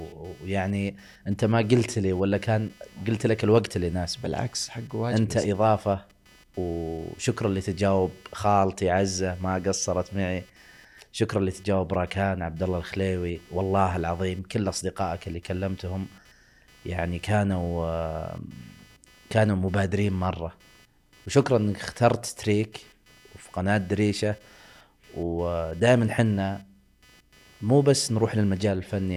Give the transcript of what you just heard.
ويعني أنت ما قلت لي ولا كان قلت لك الوقت اللي يناسب بالعكس حق واجب أنت إضافة وشكرا اللي تجاوب خالتي عزه ما قصرت معي شكرا اللي تجاوب راكان عبد الله الخليوي والله العظيم كل اصدقائك اللي كلمتهم يعني كانوا كانوا مبادرين مره وشكرا انك اخترت تريك وفي قناه دريشه ودائما حنا مو بس نروح للمجال الفني